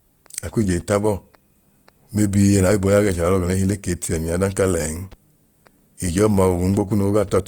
akw'ije itabọọ maybe ẹna ayoibo ya w'ẹchẹ anu abọinune hi k'atm nya adan ka lẹẹn ije ọma oonmo kunu gaa tọọtẹ